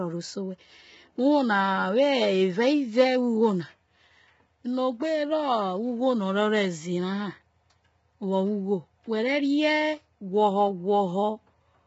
were ova ive ugho nano gbe ro ugho no o ro oro ezi rai ha woho ugho who re rie whohowho